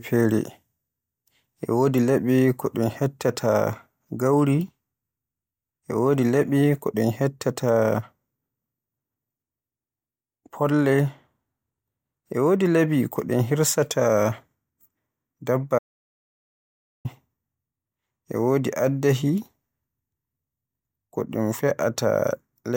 fere-fere. E wodi laɓi ko ɗun hetta ta gawri, e wodi laɓi ko ɗun hettata folle. E wodi laɓi ko ɗun hirsaata dabbaji, E wodi addahi ko ɗun fee'ata